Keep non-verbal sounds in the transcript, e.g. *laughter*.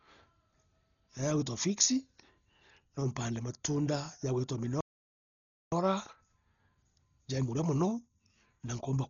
jaa jagwitwa *unintelligible* no mpande matunda jugwituea minora jai muri mono na nkoomba